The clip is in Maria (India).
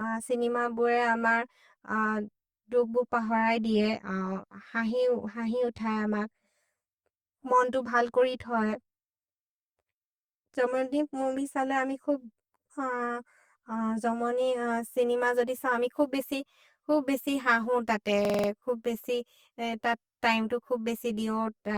चिनेम बोले अमर् दुक् बु पहरै दिये हहि उथै अमक्, मोन्दु भल् कोरि थए। जोमोनि चिनेम जोदि स अमि खुब् बेसि ह हुन् तते, खुब् बेसि त तिमे तु खुब् बेसि दिओ।